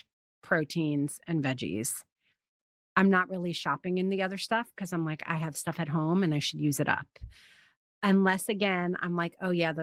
proteins, and veggies. I'm not really shopping in the other stuff because I'm like, I have stuff at home and I should use it up. Unless again, I'm like, oh yeah,